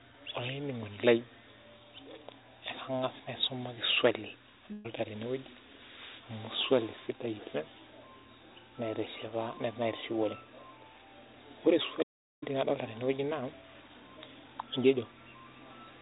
oleng amu